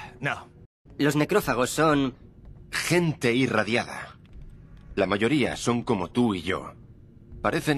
No. Los necrófagos son... gente irradiada la mayoría son como tú y yo. Parecen